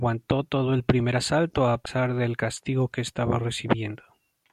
aguantó todo el primer asalto a pesar del castigo que estaba recibiendo.